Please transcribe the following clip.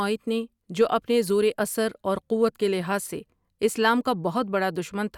معیط نے جو اپنے زور اثر اور قوت کے لحاظ سے اسلام کا بہت بڑا دشمن